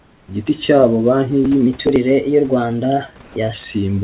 giti cyabo banki y imiturire y u Rwanda yasimbuye